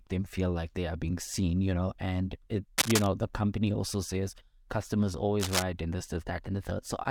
them feel like they are being seen, you know, and it, you know, the company also says customers always right and this, this, that, and the third. So I